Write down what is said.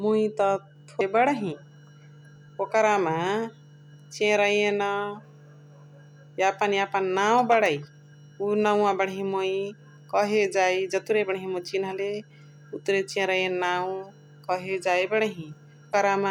मुइ त बणही । ओकरा मा चेरै न यापन यापन नाउ बणै । उवा नाउ बणही मुइ कहे जै जतुरा बणही मुइ चिन्हले उचर चेरैयानी नाउ कहे जै बणही । ओकरा मा